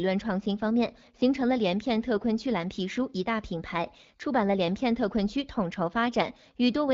论创新方面形成了“连片特困区蓝皮书”一大品牌，出版了“连片特困区统筹发展与多维